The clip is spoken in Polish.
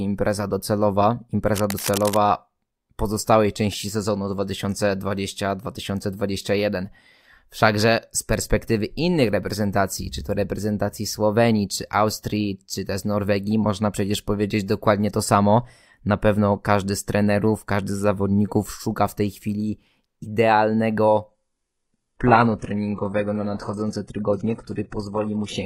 impreza docelowa. Impreza docelowa pozostałej części sezonu 2020-2021. Wszakże z perspektywy innych reprezentacji, czy to reprezentacji Słowenii, czy Austrii, czy też Norwegii, można przecież powiedzieć dokładnie to samo. Na pewno każdy z trenerów, każdy z zawodników szuka w tej chwili idealnego planu treningowego na nadchodzące tygodnie, który pozwoli mu